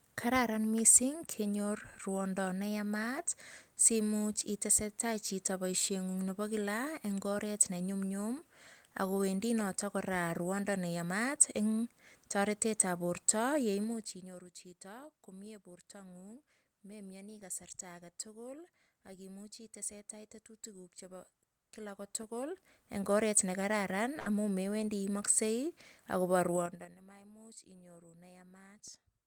Kararan mising kenyor rwondo neyamat simuuch iteseta chito boisheng'ung nebo kilaa en oret ne nyumnyum akoo wendii kora rwondo neyamat eng' toretetab borto yeimuch inyoru chito komie bortang'ung memioni kasarta aketugul ak imuch itesetai tetutikuk chebo kotukul en oreet nekararan amun mewendi iimoksei akobo rwondo nemaimuch inyoru nemayamat.